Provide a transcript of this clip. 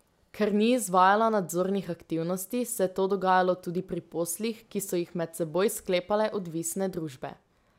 Ker ni izvajala nadzornih aktivnosti, se je to dogajalo tudi pri poslih, ki so jih med seboj sklepale odvisne družbe.